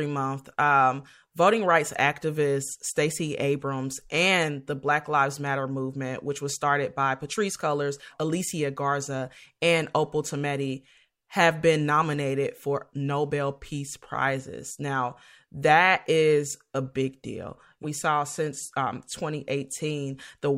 Month. Um, voting rights activist Stacey Abrams and the Black Lives Matter movement, which was started by Patrisse Cullors, Alicia Garza, and Opal Tometi, have been nominated for Nobel Peace Prizes. Now, that is a big deal. We saw since um, 2018 the